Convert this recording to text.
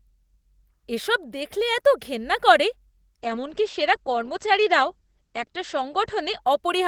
এসব দেখলে এতো ঘেন্না করে এমনকি সেরা কর্মচারীরাও একটা সংগঠনে অপরিহার্য